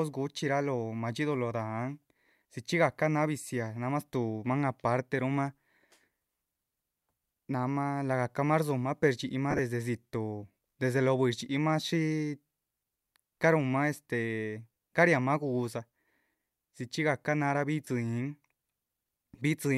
guchxírah lóho madxíduh lóho dahán dzichxí gahca náha biziáha namás tuh maan aparterumah, náhmah lac gahcamah rdzúhumah. per shdxíyihmah desde dzítuh desde lóho bw´ín shdxíyihmah shí ca´ rúhunmah ca´riahmah gu´dza, dzichxí gahca náhra bidziín, bidziín